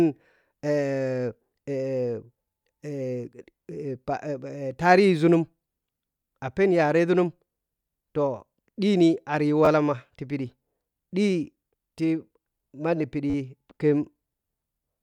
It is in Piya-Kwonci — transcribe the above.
pa tarihi ȝuning a pheni yareȝun toh ɗhini ari yi wallag ma ti phiɗi ɗhiti manni phiɗi khem